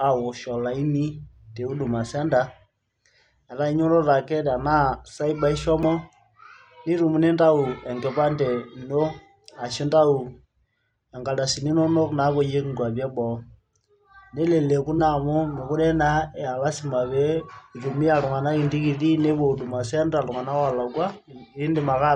aawosh olaini te huduma centre etaa inyototo ake tenaa cyber ishomo nitum nintau enkipande ino ashu intau e nkardasini inonok naapoyieki inkuapi eboo neleleku naa amu mekure naa aa lasima itumia iltung'anak intikiti nepuo huduma centre iltung'anak oolakua iindim ake